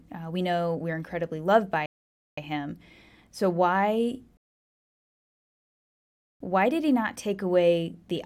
uh, we know we're incredibly loved by him. So why why did he not take away the